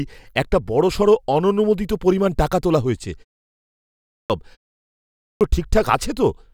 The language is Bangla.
একটা বড়সড় অননুমোদিত পরিমাণ টাকা তোলা হয়েছে। এসব? ঠিকঠাক আছে তো?